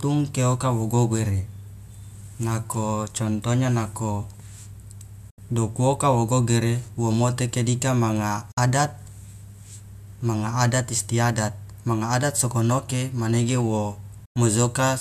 keoka wo gogere nako contonya nako doku oka wo gogere wo moteke dika manga adat manga adat istiadat manga adat sokonoke manege wo mojoka